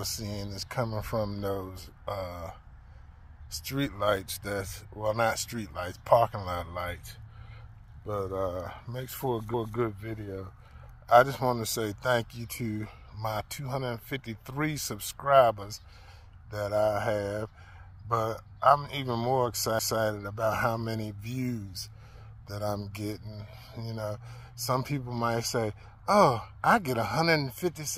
are seeing is coming from those uh, street lights that's, well, not street lights, parking lot lights. But uh, makes for a good video. I just want to say thank you to my 253 subscribers that I have, but I'm even more excited about how many views that I'm getting. You know, some people might say, oh, I get 157,000